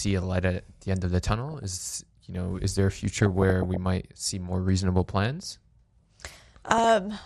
see a light at the end of the tunnel? Is you know, is there a future where we might see more reasonable plans? Um,